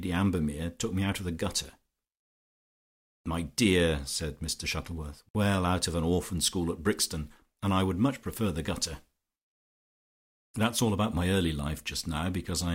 Ambermere took me out of the gutter. My dear, said Mr Shuttleworth, well out of an orphan school at Brixton, and I would much prefer the gutter. That's all about my early life just now, because I